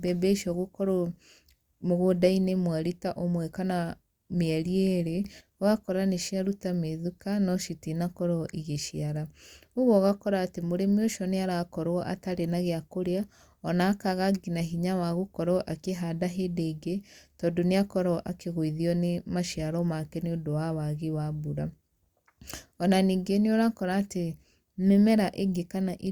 icio gũkorwo mũgũnda-inĩ mweri ta ũmwe kana mĩeri ĩĩrĩ, ũgakora nĩ ciaruta mĩthuka, no citinakorwo igĩciara. Ũguo ũgakora atĩ mũrĩmi ũcio nĩ arakorwo atarĩ na gĩa kũrĩa, ona akaaga ngina hinya wa gũkorwo akĩhanda hĩndĩ ĩngĩ, tondũ nĩ akorwo akĩgũithio nĩ maciaro make nĩ ũndũ wa wagi wa mbura. Ona ningĩ nĩ ũrakora atĩ mĩmera ĩngĩ kana